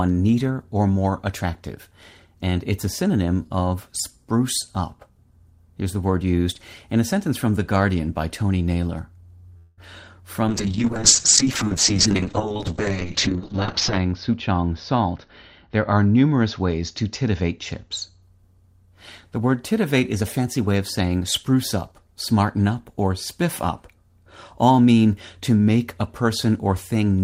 neater or more attractive, and it's a synonym of spruce up. Here's the word used in a sentence from The Guardian by Tony Naylor from the U.S. seafood seasoning Old Bay to Lapsang Souchong salt, there are numerous ways to titivate chips. The word titivate is a fancy way of saying spruce up, smarten up, or spiff up. All mean to make a person or thing